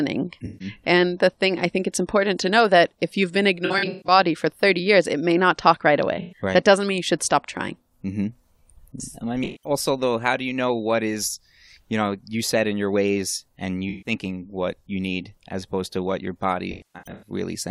And the thing I think it's important to know that if you've been ignoring your body for 30 years, it may not talk right away. Right. That doesn't mean you should stop trying. Mm-hmm. I mean, also, though, how do you know what is, you know, you said in your ways and you thinking what you need as opposed to what your body's kind of really